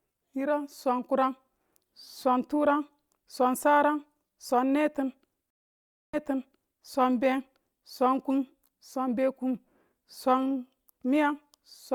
yirang, swaang kurang, swaang turaang, swaang sarang, swaang netin, swaang beng, swaang kung, swaang bekung, swaang miyang. swaang